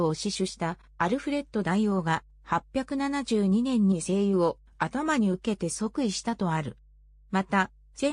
を死守したアルフレッド大王が872年に西洋を頭に受けて即位したとある。また、